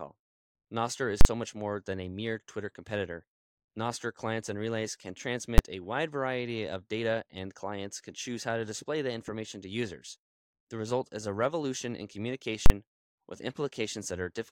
Nostr is so much more than a mere Twitter competitor. Nostr clients and relays can transmit a wide variety of data, and clients can choose how to display the information to users. The result is a revolution in communication with implications that are difficult